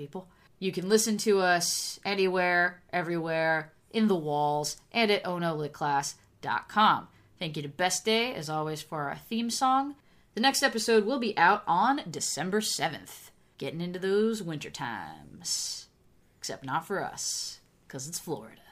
people. You can listen to us anywhere, everywhere, in the walls, and at onolitclass.com. Thank you to Best Day, as always, for our theme song. The next episode will be out on December 7th. Getting into those winter times. Except not for us, because it's Florida.